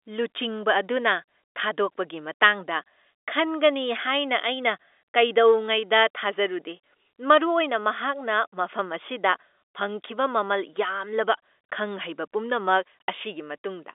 ꯂꯨꯆꯤꯡꯕ ꯑꯗꯨꯅ ꯊꯥꯗꯣꯛꯄꯒꯤ ꯃꯇꯥꯡꯗ ꯈꯟꯒꯅꯤ ꯍꯥꯏꯅ ꯑꯩꯅ ꯀꯩꯗꯧꯉꯩꯗ ꯊꯥꯖꯔꯨꯗꯦ, ꯃꯔꯨꯑꯣꯏꯅ ꯃꯍꯥꯛꯅ ꯃꯐꯝ ꯑꯁꯤꯗ ꯐꯪꯈꯤꯕ ꯃꯃꯜ ꯌꯥꯝꯂꯕ ꯈꯪ ꯍꯩꯕ ꯄꯨꯝꯅꯃꯛ ꯑꯁꯤꯒꯤ ꯃꯇꯨꯡꯗ꯫